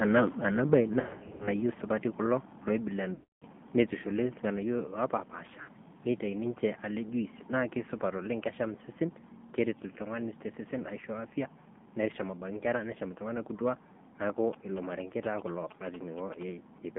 ena baye naa lng'anayo supati kulo leibule neitushuli ilng'anayo opapasha neitai ninchee ele juis naa kesupat oleng keshaam sesen kereet ltung'ani te sesen ashoo afia. Neshaam abaki nkerra neshaam iltung'ana kituak naaku ilmarenge taa kulo naitining'o